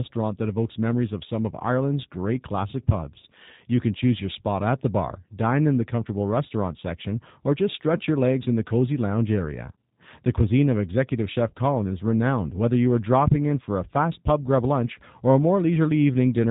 restaurant that evokes memories of some of Ireland's great classic pubs. You can choose your spot at the bar, dine in the comfortable restaurant section, or just stretch your legs in the cozy lounge area. The cuisine of executive chef Colin is renowned, whether you are dropping in for a fast pub grub lunch or a more leisurely evening dinner